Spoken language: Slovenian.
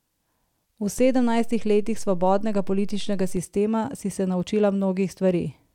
V sedemnajstih letih svobodnega političnega sistema si se naučila mnogih stvari.